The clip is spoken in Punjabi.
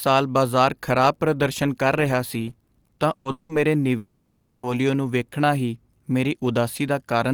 ਸਾਲ ਬਾਜ਼ਾਰ ਖ਼ਰਾਬ ਪ੍ਰਦਰਸ਼ਨ ਕਰ ਰਿਹਾ ਸੀ ਤਾਂ ਉਦੋਂ ਮੇਰੇ ਨਿਵੇਸ਼ ਪੋਰਟਫੋਲੀਓ ਨੂੰ ਵੇਖਣਾ ਹੀ ਮੇਰੀ ਉਦਾਸੀ ਦਾ ਕਾਰਨ